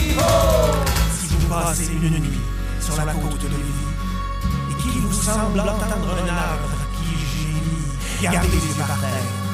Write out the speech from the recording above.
Corrivo Si vous passez une nuit sur la côte de Lévis Et qu'il vous semble entendre un arbre qui gémit Gardez les yeux par terre